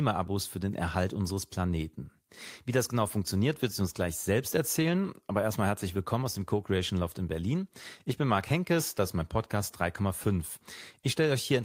Klimaabos für den Erhalt unseres Planeten. Wie das genau funktioniert, wird sie uns gleich selbst erzählen. Aber erstmal herzlich willkommen aus dem Co-Creation Loft in Berlin. Ich bin Marc Henkes, das ist mein Podcast 3,5. Ich stelle euch hier